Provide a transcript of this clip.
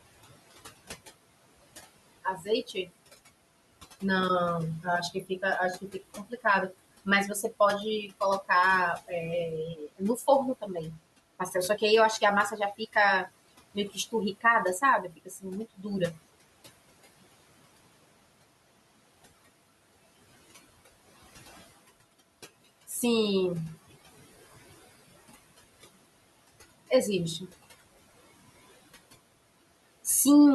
Azeite? Não, acho que fica, acho que fica complicado. Mas você pode colocar é, no forno também, pastel. Só que aí eu acho que a massa já fica meio que esturricada, sabe? Fica assim muito dura. Sim, existe. Sim,